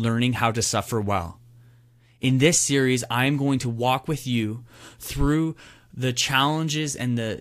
Learning How to Suffer Well. In this series, I am going to walk with you through the challenges and the,